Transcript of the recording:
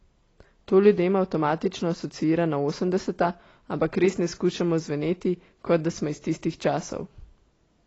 To ljudem avtomatično asociira na osemdeseta, ampak res ne skušamo zveneti, kot da smo iz tistih časov.